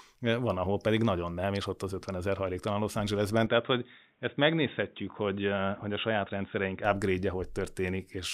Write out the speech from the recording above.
van, ahol pedig nagyon nem, és ott az 50 ezer hajléktalan Los Angelesben. Tehát, hogy ezt megnézhetjük, hogy, hogy a saját rendszereink upgrade-je hogy történik, és